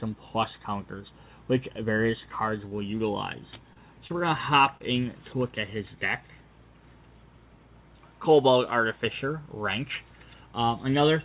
some plus counters, which various cards will utilize. So we're going to hop in to look at his deck. Kobold Artificer, Wrench. Um, another